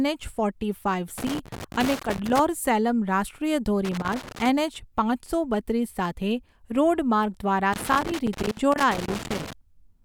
NH forty five C અને કડ્ડલોર સેલમ રાષ્ટ્રીય ધોરીમાર્ગ ઍનઍચ પાંચસો બત્રીસ સાથે રોડ માર્ગ દ્વારા સારી રીતે જોડાયેલું છે.